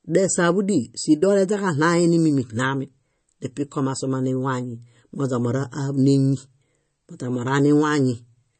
Desaḃu díi sidoeleźaġaɭayen nímimi ɭaami, dépi komasema niwaañi moźamora aab néñi, moźamora niwaañi,